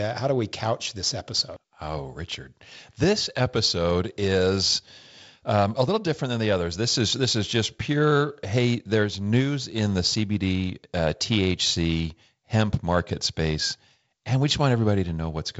uh, how do we couch this episode? Oh, Richard, this episode is. Um, a little different than the others. This is this is just pure. Hey, there's news in the CBD, uh, THC, hemp market space, and we just want everybody to know what's